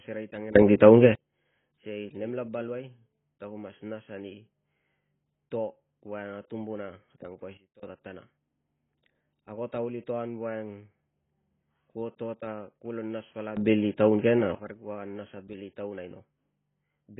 serei tanginang si taun ke sei bil laba ta ku mas nas ani to voiang a tumbuna katang kuai a to itaun tangiang bil